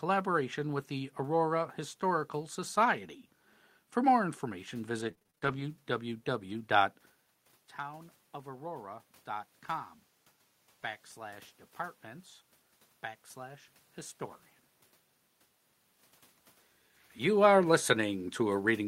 collaboration with the Aurora Historical Society. For more information, visit www.aurora.org townofaurora.com backslash departments backslash historian. You are listening to a reading